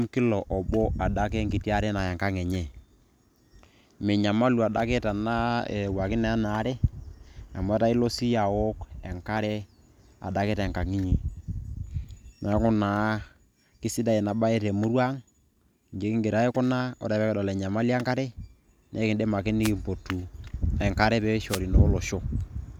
kila obo, adake enkiti are naya enkang' enye. minyamalu adake naa eyawuaki naa ena aare, amu etaa ilo siiyie aaok enkare, adake tenkang' inyi. neeku naa kisidai ena be te murua ang'. iji kigira aaikunaa, ore pee kidol enyamali enkare, naa ekidim ake nikimpotu enkare peyie eishori naa olosho.